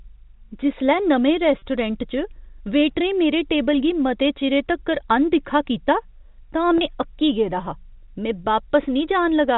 जिसलै नमें रैस्टोरैंट च वेटरें मेरे टेबल गी मते चिरे तक्कर अनदिक्खा कीता तां में अक्की गेदा हा। में बापस निं जान लगा।